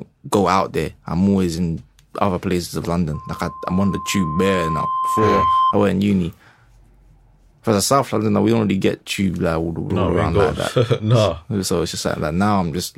go out there. I'm always in other places of London. Like I, am on the tube bare now. Before yeah. I went in uni. For the South London, we don't really get tube like all, all no, around like that. no. So, it's just like that. Like, now I'm just